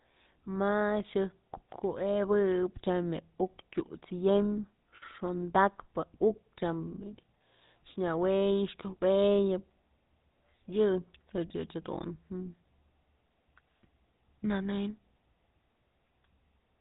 ma xajkuëbëb tyam yë uk tyut's yëm xondakpë je'e uk tyam bi'i nyawey kyuweyëp yë ëch dun nanëm.